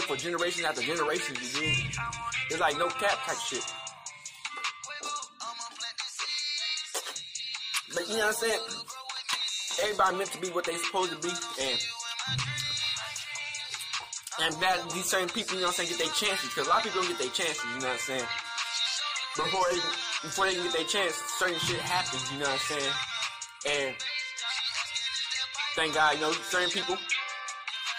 for generation after generation, you dude. It's like no cap type shit. But you know what I'm saying? Everybody meant to be what they supposed to be, and and that these certain people, you know what I'm saying, get their chances. Cause a lot of people don't get their chances, you know what I'm saying? Before they, before they can get their chance, certain shit happens, you know what I'm saying? And thank God, you know, certain people,